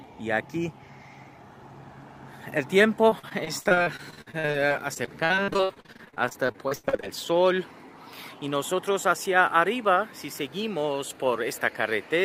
Y aquí el tiempo está eh, acercando hasta puesta del sol y nosotros hacia arriba, si seguimos por esta carretera,